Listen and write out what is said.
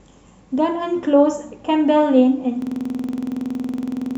Dunearn Close Campbell Lane and